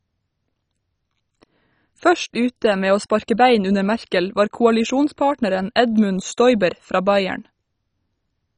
Først ute med å sparke bein under Merkel var koalisjonspartneren Edmund Stoiber fra Bayern.